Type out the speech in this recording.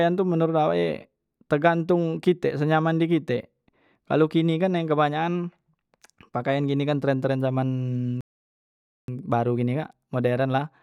tu menurut awek tegantung kite senyaman di kite kalu kini kan yang kebanyakan pakean kini kan tren tren zaman baru ini kak modern lah